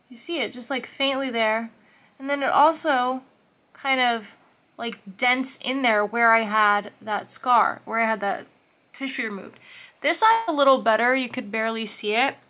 You see it just like faintly there. And then it also kind of like dents in there where I had that scar, where I had that tissue removed. This eye's a little better. You could barely see it.